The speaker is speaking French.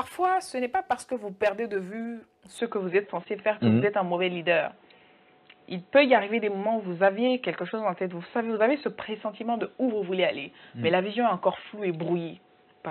Parfois, ce n'est pas parce que vous perdez de vue ce que vous êtes censé faire que hmm. vous êtes un mauvais leader il peut y arriver des moments où vous aviez quelque chose en tête, vous savez, vous avez ce pressentiment de où vous voulez aller, mm. mais la vision est encore floue et brouillée par